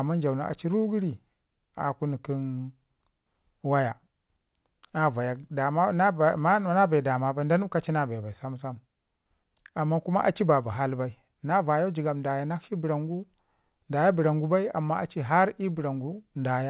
amma jaunak a ci rugəri a baka a kun kə waya a vayak na bee dama bai da nupka ci na bee bai samsam. Amman kuma aci babai hal bai jəgab dayanakshi bəram gu daye bərangu bai amma aci har i bəram gu daya